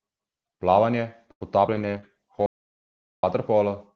Plavanje, potapljanje, vaterpolo?